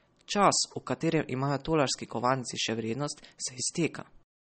Čas, v katerem imajo tolarski kovanci še vrednost, se izteka.